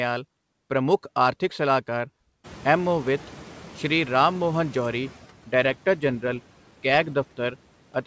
ਸਨਿਆਲ, ਪ੍ਰਮੁੱਖ ਆਰਥਿਕ ਸਲਾਹਕਾਰ, ਐੱਮ ਓ ਵਿੱਤ, Shri Ram Mohan Johri, director general, CAG ਦਫਤਰ ਅਤੇ